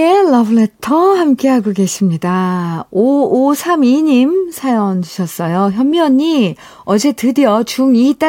러브레터 함께하고 계십니다. 5532님 사연 주셨어요. 현미 언니, 어제 드디어 중2